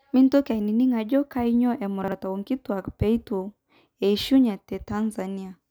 Mintoki anining ajo kanyio emurata onkituak petu eishunye te Tanzania?